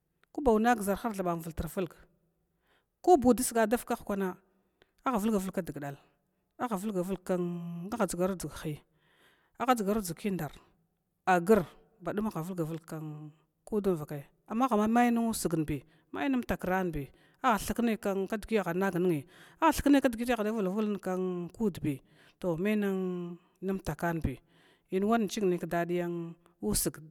ko ba wan ag ʒarhar thaba invultrvulg koba ud sga ola vakhkwana ahavlgavlg kdgdal aha vlga vlgkn aha dʒgrudʒg khi a dʒgaru dʒga kindar, agr badum aha vulga vulkud un va kai maha may nun usgnbi may nmtakrahnbi aha thuk nai kdgi anagnunbi a thuk nai kdgi ahada vulga vulg nun kudbi, to me nmtanbi inwan ching ne kdadiya usg